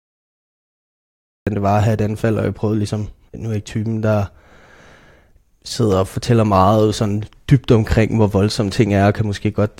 det var at have et anfald, og jeg prøvede ligesom, nu er jeg ikke typen, der sidder og fortæller meget sådan dybt omkring, hvor voldsomme ting er, og kan måske godt